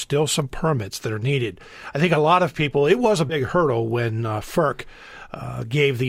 still some permits that are needed. I think a lot of people. It was a big hurdle when uh, FERC uh, gave the